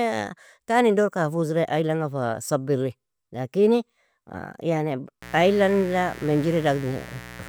tanin dorka hafuzre ailanga fa sabbirri. Lakiini, ailana menjiridaagr